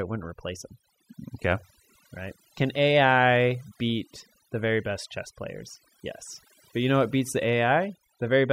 it wouldn't replace them. Okay. Right? Can AI beat the very best chess players? Yes. But you know what beats the AI? The very